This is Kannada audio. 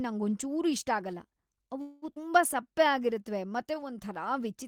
ನಂಗೊಂಚೂರೂ ಇಷ್ಟ ಆಗಲ್ಲ. ಅವು ತುಂಬಾ ಸಪ್ಪೆ ಆಗಿರತ್ವೆ ಮತ್ತೆ ಒಂಥರಾ ವಿಚಿತ್ರ